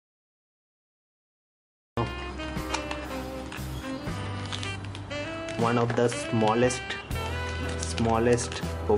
know one of the smallest smallest